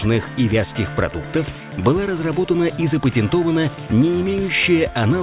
и вязких продуктов была разработана и запатентована не имеющая